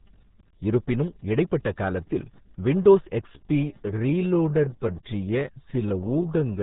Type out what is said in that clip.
இருப்பினும், இடைப்பட்ட காலத்தில் 'விண்டோஸ் எக்ஸ்பி ரீலோடட்' பற்றிய சில ஊகங்கள்